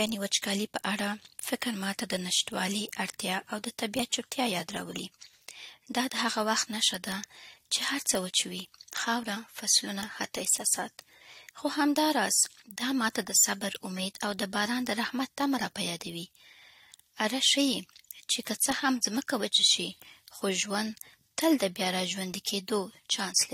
یعني وچکالي په اړه فکر ما ته د نشتوالي، اړتیا، او د طبیعت چوپتیا یاد راولي. دا د هغه وخت نښه ده چې هر څه وچوي؛ خاوره، فصلونه، حتی احساسات. خو همداراز دا ما ته د صبر، امید، او د باران د رحمت تمه راپه یادوي. عره ښيي چې که څه هم ځمکه وچه شي، خو ژوند تل د بیا راژوندي کېدو چانس